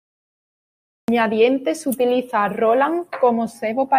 regañadientes utiliza a Roland como cebo para